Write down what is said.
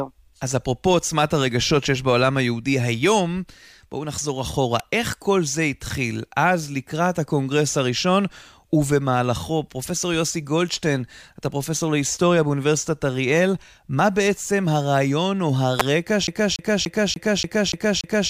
אז אפרופו עוצמת הרגשות שיש בעולם היהודי היום, בואו נחזור אחורה. איך כל זה התחיל? אז לקראת הקונגרס הראשון ובמהלכו, פרופסור יוסי גולדשטיין, אתה פרופסור להיסטוריה באוניברסיטת אריאל, מה בעצם הרעיון או הרקע שהביאו